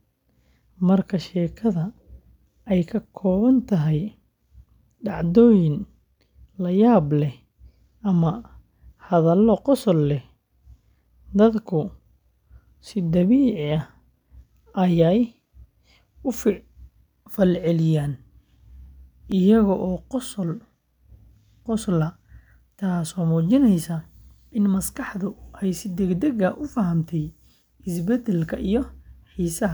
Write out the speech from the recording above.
Marka sheekada ay ka kooban tahay dhacdooyin layaab leh ama hadallo qosol leh, dadku si dabiici ah ayay u falceliyaan iyagoo qosla, taasoo muujinaysa in maskaxdu ay si degdeg ah u fahamtay isbeddelka iyo xiisaha